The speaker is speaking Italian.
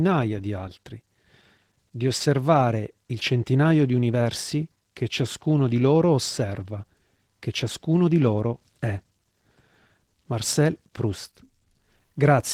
di altri, di osservare il centinaio di universi che ciascuno di loro osserva, che ciascuno di loro è. Marcel Proust. Grazie